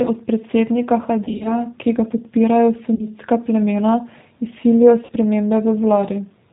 od predsednika Hadija, ki ga podpirajo sunitska plemena, izsilijo spremembe v vladi.